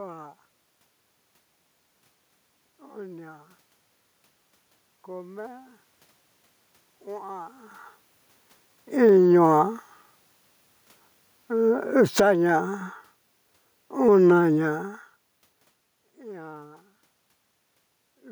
a, oni a, komia, o'on a, iño a, uxaña, onaña, íín a,